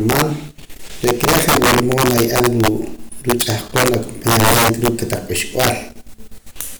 normal re'aka re' je' wula mood naye'em ruu' ruu' ch'ahqon acompañamiento ruu' kotaq k'uxb'al